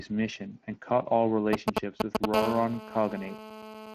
mission and cut all relationship with Rouran Khaganate.